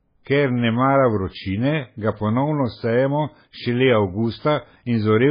Ker ne mara vročine, ga ponovno sejemo šele avgusta in zorel